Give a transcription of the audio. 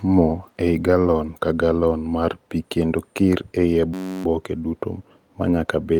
moo ei gallon ka gallon mar pii kendo kir ei oboke duto manyaka bed